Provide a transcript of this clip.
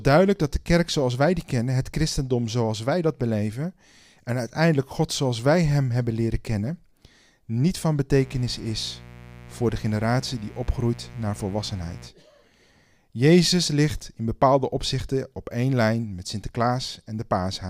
duidelijk dat de kerk zoals wij die kennen, het christendom zoals wij dat beleven en uiteindelijk God zoals wij hem hebben leren kennen, niet van betekenis is voor de generatie die opgroeit naar volwassenheid. Jezus ligt in bepaalde opzichten op één lijn met Sinterklaas en de paashaas,